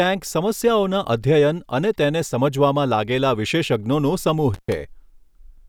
tank સમસ્યાઓના અધ્યયન અને તેને સમજવામાં લાગેલા વિશેષજ્ઞોનો સમૂહ